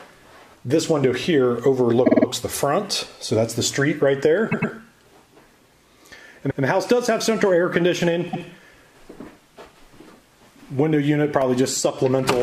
This window here overlooks the front, so that's the street right there. And the house does have central air conditioning. Window unit, probably just supplemental,